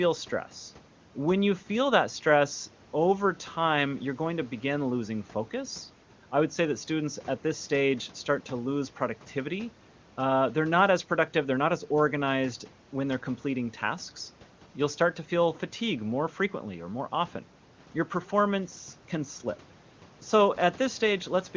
stress. When you feel that stress over time, you're going to begin losing focus. I would say that students at this stage start to lose productivity. Uh, they're not as productive, they're not as organized when they're completing tasks. You'll start to feel fatigue more frequently or more often your performance can slip. So at this stage, let's be